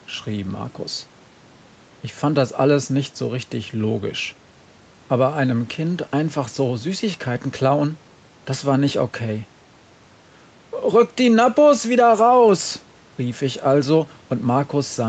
schrie Markus. Ich fand das alles nicht so richtig logisch. Aber einem Kind einfach so Süßigkeiten klauen, das war nicht okay. Rück die Nappos wieder raus, rief ich also, und Markus sah